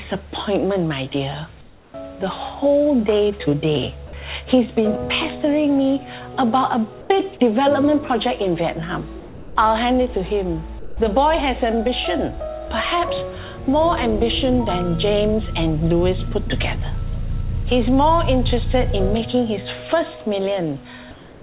disappointment, my dear. The whole day today He's been pestering me about a big development project in Vietnam. I'll hand it to him. The boy has ambition, perhaps more ambition than James and Louis put together. He's more interested in making his first million